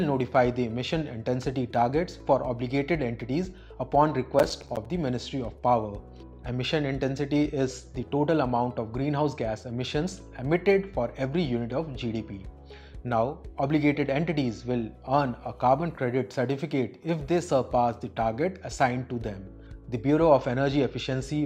notify the emission intensity targets for obligated entities upon request of the Ministry of Power. Emission intensity is the total amount of greenhouse gas emissions emitted for every unit of GDP. Now, obligated entities will earn a carbon credit certificate if they surpass the target assigned to them the Bureau of Energy Efficiency